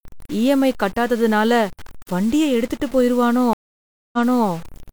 EMI கட்டாதாதனால வண்டி எடுத்துட்டு போயிருவானோ?